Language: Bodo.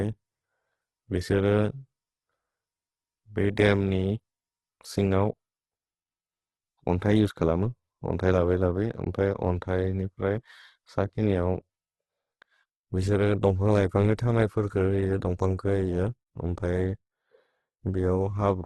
बिसेर बए दएम् नि सिन्गौ ओन्थै युस् कलम, ओन्थै लबे लबे। योन् प्रए ओन्थै नि प्रए सकिन् इऔ, बिसेर दोन्ग्फन्ग् लैपन्ग्नि थनएउ पर्कौ इऔ। योन् प्रए बिऔ हाप्